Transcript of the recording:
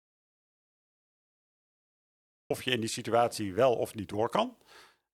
of je in die situatie wel of niet door kan.